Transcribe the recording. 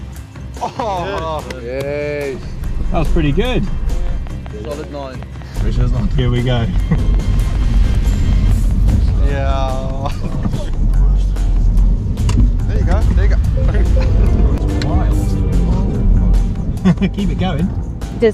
Yes. That was pretty good. Solid nine. not. Here we go. yeah. there you go. There you go. Keep it going. Does